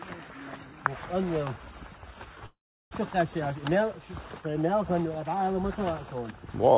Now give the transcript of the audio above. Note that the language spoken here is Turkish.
Bu anlıyor. şu kaçı ya. Ne ne alkan diyor. Daha alma tamam. Bu